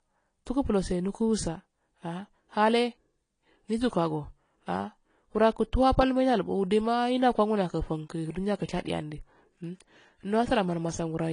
tugubulose nulawosa ahh halee nigako ahh wurakutuwapalme yaboadema yinakona funki nyakin shaddeyanni nosar masangura